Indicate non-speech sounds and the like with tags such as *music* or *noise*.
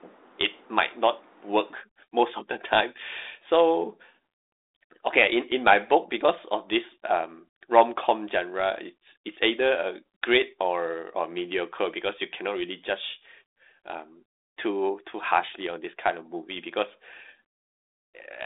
it might not work *laughs* most of the time. So okay, in, in my book, because of this um rom-com genre, it's it's either a great or or mediocre because you cannot really judge um too too harshly on this kind of movie because uh,